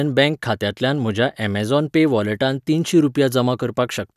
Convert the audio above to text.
Bank खात्यांतल्यान म्हज्या Amazon pay वॉलेटांत तिनशी रुपया जमा करपाक शकता?